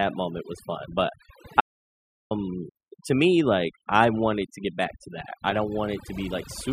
That moment was fun, but um to me, like I wanted to get back to that. I don't want it to be like